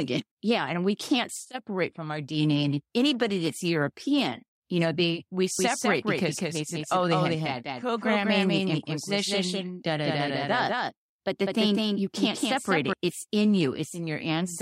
again. Yeah. And we can't separate from our DNA. And anybody that's European you know, they, we separate because they said, oh, they had bad programming, the Inquisition, da, da, da, da, da. But the thing, you can't separate it. It's in you. It's in your ancestors.